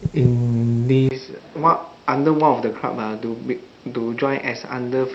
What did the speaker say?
in this what under one of the club ah to be to join as under fifteen